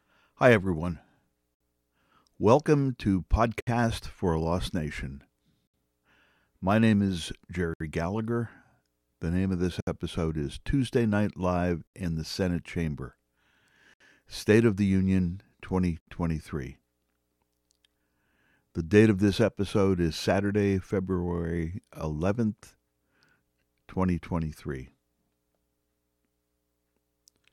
Hi, everyone. Welcome to Podcast for a Lost Nation. My name is Jerry Gallagher. The name of this episode is Tuesday Night Live in the Senate Chamber State of the Union 2023. The date of this episode is Saturday, February 11th, 2023.